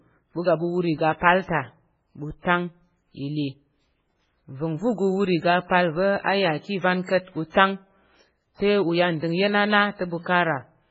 bu ga bu wur iga pal ta bu tang ile nvong ve ugu wur iga pa ve a yaki ven kat utang te uya ndəng yen ana ta bu ka ra